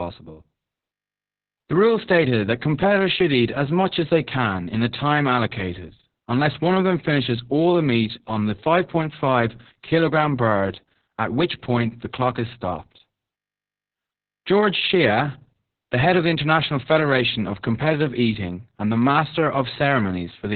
possible. The rule stated that competitors should eat as much as they can in the time allocated, unless one of them finishes all the meat on the 5.5 kilogram bird, at which point the clock is stopped. George Shea, the head of the International Federation of Competitive Eating and the master of ceremonies for the